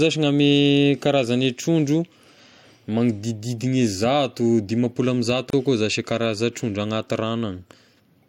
zashy ny ame karaza ny trondro manodidididy ny zato, dimapolo ame zato akoa zashy e karaza trondro anaty ragno agny.